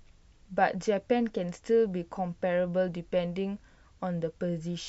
but Japan can still be comparable depending on the position